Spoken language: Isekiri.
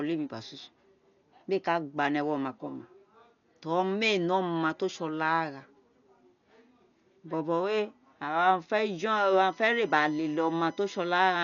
illi mi gba sun sun, mèè ka gba ni ewo̱ o̱ma ki o̱ma teri mèè ne̱ o̱ma̱ ti o sè olagha bobo wé awa fe̱ jo̱n iafe̱ oma ghanti ose olagha